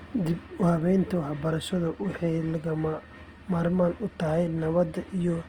Dib-u-habaynta waxbarashadu waxay lagama maarmaan u tahay nabadda iyo